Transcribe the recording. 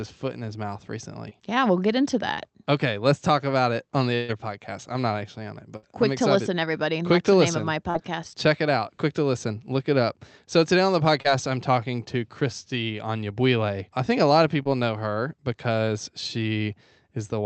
his foot in his mouth recently. Yeah, we'll get into that. Okay, let's talk about it on the other podcast. I'm not actually on it, but quick to listen, everybody. Quick That's to the listen. Name of my podcast. Check it out. Quick to listen. Look it up. So today on the podcast, I'm talking to Kristie Anyabwile. I think a lot of people know her because she is the